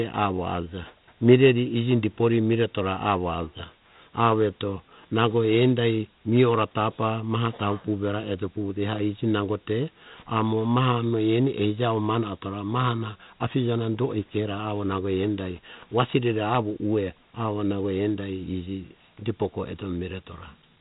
awo aja mireri iji dipori miretora awo aja, awo eto nango endai miora tapa eto maha tafo vuvera eto vuvuto eha iji nangota amo maha amo maha mo eni eja awo mane atora, maha na afija na do ei kera awo nango endai wasiri re awo ueh awo nango endai diporire metora.